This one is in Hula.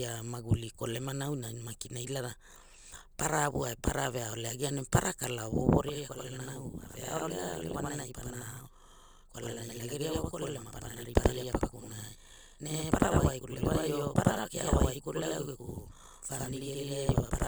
maguli kolemana aona makina para avuae para veaolea agia ne para kala ova ovo ria kwalana au aveaolea ole wanai para ao kwalana ila geria wa kolema pana riparia pakunai ne para waikule wai or para kewaikule au geku famili geria wa